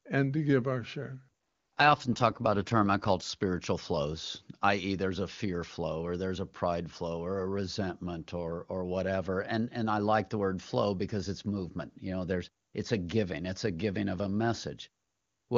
and to give our share. I often talk about a term I call spiritual flows, i.e., there's a fear flow or there's a pride flow or a resentment or or whatever. And and I like the word flow because it's movement. You know, there's it's a giving, it's a giving of a message.